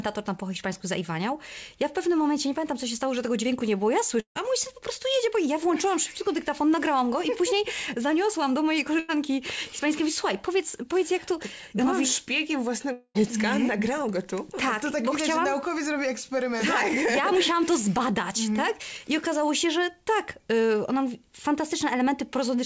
tam po hiszpańsku zaiwaniał. Ja w pewnym momencie, nie pamiętam co się stało, że tego dźwięku nie było, ja słyszę, mój syn po prostu jedzie, bo ja włączyłam szybciutko dyktafon, nagrałam go i później zaniosłam do mojej koleżanki hiszpańskiej, mówię, słuchaj, powiedz, powiedz jak tu Ja Byłam mówi... szpiegiem własnego dziecka, mhm. nagrałam go tu. Tak. To tak bo widać, chciałam... że naukowiec eksperyment. Tak, ja musiałam to zbadać, mhm. tak? I okazało się, że tak, yy, ona mówi, fantastyczne elementy prozodyczne